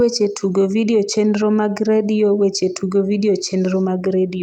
weche tugo vidio chenro mag redio weche tugo vidio chenro mag redio